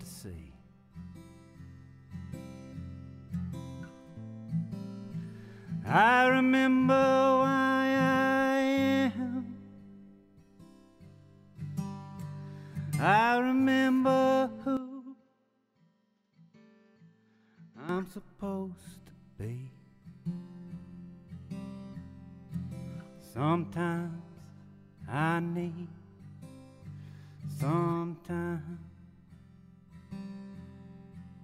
to see. I remember why I remember who I'm supposed to be. Sometimes I need, sometimes